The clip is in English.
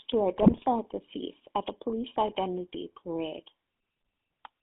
to identify the thief at a police identity parade